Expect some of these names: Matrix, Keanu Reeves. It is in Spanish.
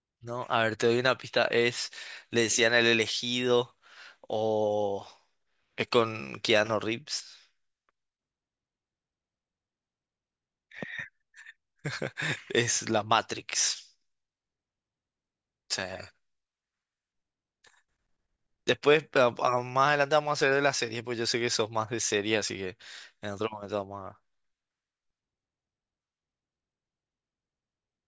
No, a ver, te doy una pista. Es, le decían el elegido o es con Keanu Reeves. Es la Matrix. O sea, después, a- a- más adelante vamos a hacer de la serie, pues yo sé que sos más de serie, así que en otro momento vamos a...